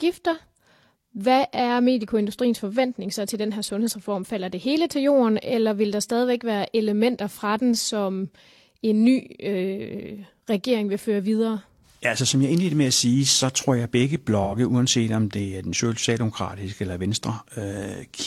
skifter. Hvad er medicoindustriens forventning så til den her sundhedsreform? Falder det hele til jorden, eller vil der stadigvæk være elementer fra den, som en ny øh, regering vil føre videre? Ja, altså som jeg indledte med at sige, så tror jeg at begge blokke, uanset om det er den socialdemokratiske eller venstre, øh,